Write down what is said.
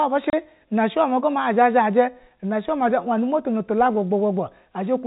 bishi na a eri ana azha a zhajaji she ma zha a wuni umotu na tu lagu gbo gbo a zha a